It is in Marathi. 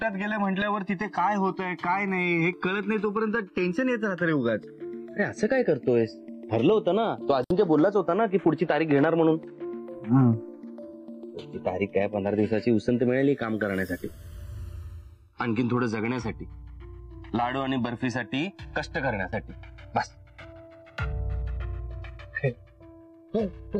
गेले म्हटल्यावर तिथे काय होत आहे काय नाही हे कळत नाही तोपर्यंत टेन्शन येत राहत रे उगाच अरे असं काय करतोयस ठरलं होतं ना तो अजिंक्य बोललाच होता ना की पुढची तारीख घेणार म्हणून पुढची तारीख काय पंधरा दिवसाची उसंत मिळाली काम करण्यासाठी आणखीन थोडं जगण्यासाठी लाडू आणि बर्फीसाठी कष्ट करण्यासाठी बस तू तू